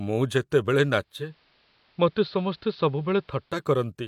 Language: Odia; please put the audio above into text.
ମୁଁ ଯେତେବେଳେ ନାଚେ ମତେ ସମସ୍ତେ ସବୁବେଳେ ଥଟ୍ଟା କରନ୍ତି ।